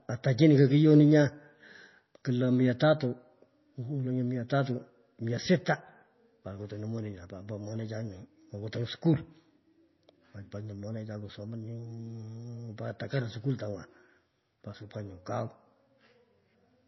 ata chini какuyопі пуaа, kulo mia tatu, kulenye mia tatu, mia sita. Par kotener monechan nyo awapagh monechan nyuu po kutang skul. Pa nyu monechan kusomon nyu tokar shultongwa pa sou pa nyo kau.